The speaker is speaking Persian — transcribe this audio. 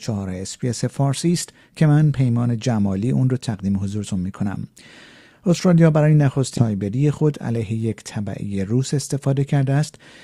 اسپیس فارسی است که من پیمان جمالی اون رو تقدیم حضورتون میکنم استرالیا برای نخستین سایبری خود علیه یک طبعی روس استفاده کرده است